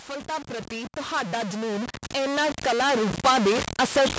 ਸਫ਼ਲਤਾ ਪ੍ਰਤੀ ਤੁਹਾਡਾ ਜਨੂੰਨ ਇਨ੍ਹਾਂ ਕਲਾ ਰੂਪਾਂ ਦੇ ਅਸਲ